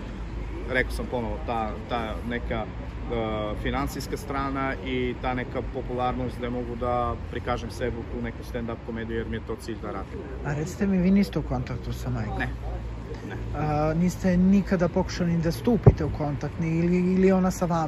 rekao sam ponovo, ta, ta neka uh, strana i ta neka popularnost da mogu da prikažem sebu u neku stand-up komediju jer mi je to cilj da radim. A recite mi, vi niste u kontaktu sa majkom? Ne. Ne. A, niste nikada pokušali da stupite u kontakt ni, ili, ili ona sa vama?